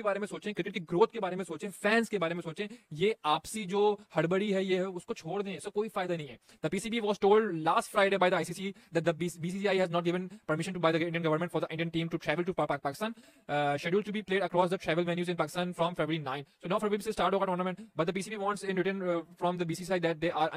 बारे में सोचें क्रिकेट की ग्रोथ के बारे में सोचें फैंस के बारे में सोचें ये आपसी जो हड़बड़ी है ये है उसको छोड़ दें इससे कोई फायदा नहीं है the PCB was told last Friday by the ICC that the BCCI has not given permission to by the Indian government for the Indian team to travel to Pakistan schedule to be played across the travel venues in Pakistan from February nine so now february से start होगा tournament but the pcb wants in return from the the bcci that they are